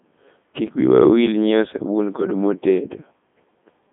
Kik wiwa wil nyiewo sabun kod mo tedo.